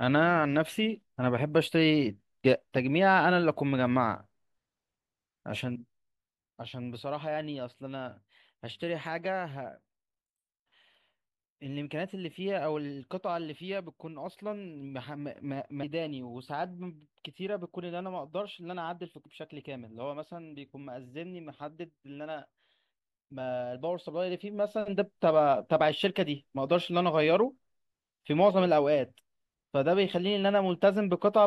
انا عن نفسي انا بحب اشتري ج- تجميع انا اللي اكون مجمعها عشان عشان بصراحه يعني اصل انا هشتري حاجه ه... الامكانيات اللي فيها او القطعه اللي فيها بتكون اصلا مح... م... م... مأيداني وساعات ب- كتيره بتكون ان انا ما اقدرش ان انا اعدل في القطعه بشكل كامل اللي هو مثلا بيكون مأذني محدد ان انا ما الباور سبلاي اللي فيه مثلا ده تبع تبع الشركه دي ما اقدرش ان انا اغيره في معظم الاوقات فده بيخليني ان انا ملتزم بقطعه